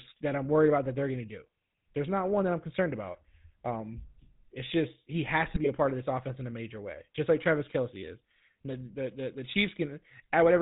that I'm worried about that they're going to do. There's not one that I'm concerned about. Um, it's just he has to be a part of this offense in a major way, just like Travis Kelce is. The, the, the, the Chiefs can at whatever